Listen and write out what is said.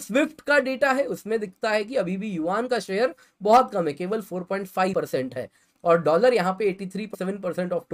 Swift का data है उसमें दिखता है कि अभी भी युआन का शेयर बहुत कम है केवल 4.5 परसेंट है और डॉलर यहाँ पे 83.7 परसेंट ऑफ